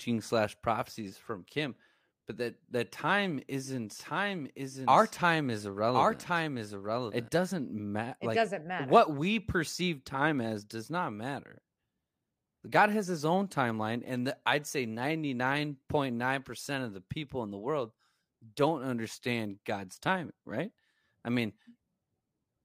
teaching slash prophecies from Kim, but that that time isn't our time is irrelevant. It doesn't matter. It like, doesn't matter. What we perceive time as does not matter. God has his own timeline, and the, I'd say 99.9% of the people in the world don't understand God's timing, right? I mean,